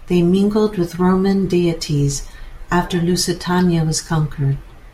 They mingled with Roman deities after Lusitania was conquered.